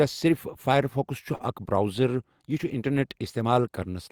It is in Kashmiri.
یا صِرِف فایَرفۄکُس چھُ اَکھ براؤزَر یہِ چھُ اِنٹَرنؠٹ اِستِعمال کَرنَس